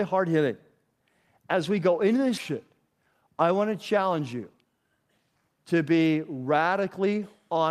hard hitting. As we go into this section, I want to challenge you to be radically